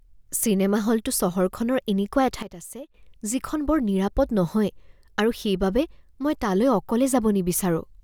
cinema হলটো চহৰখনৰ এনেকুৱা এঠাইত আছে যিখন বৰ নিৰাপদ নহয় আৰু সেইবাবে মই তালৈ অকলে যাব নিবিচাৰোঁ